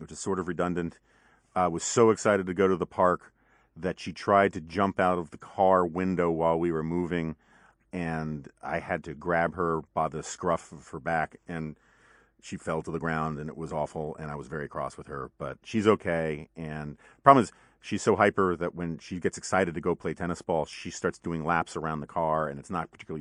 which is sort of redundant, uh, was so excited to go to the park that she tried to jump out of the car window while we were moving and I had to grab her by the scruff of her back, and she fell to the ground, and it was awful, and I was very cross with her. But she's okay, and the problem is she's so hyper that when she gets excited to go play tennis ball, she starts doing laps around the car, and it's not particularly